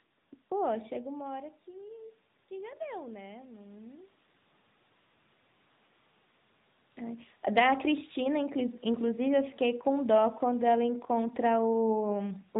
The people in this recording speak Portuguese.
pô, chega uma hora que, que já deu, né? Não... Ai. A Da Cristina, inclus- inclusive, eu fiquei com dó quando ela encontra o, o